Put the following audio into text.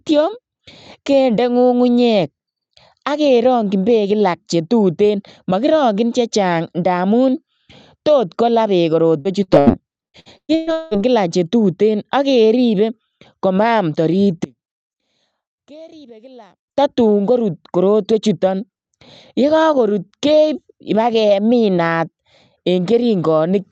ityo kende ngungunyek, akerongchin peek kila che tuten makirongchin chechang ndamun tot kola peek korotwechuton, kerongchin kila che tuten akeribe komaam taritik, keribe kila tatun korut korotwechuton, ye kakorut keip ibakeminat eng keringonik